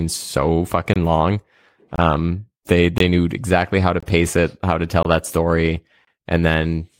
so fucking long. Um, they they knew exactly how to pace it, how to tell that story. And then